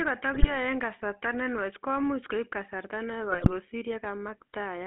katakiae eng' kasarta nenwach koimuch koip kasarta nekoi kosir yemaktayat